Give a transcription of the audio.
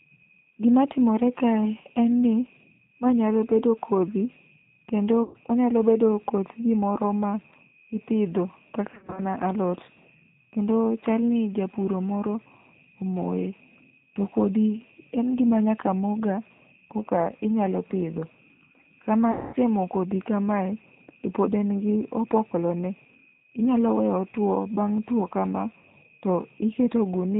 Gima timore kae en ni ma nyalo bedo kodhi kendo onyalo bedo koth gimoro ma ipidho kata mana alot, kendo chalni japuro moro omoye. To kodhi en gima nyaka moga eka inyalo pidho. Sama isemoyo kodhi kamaye to pod en gi opoklo ne inyalo weyo otwo, bang' two kama to iketo e gunia